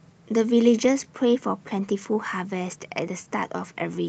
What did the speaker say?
the villagers pray for plentiful harvest at the start of every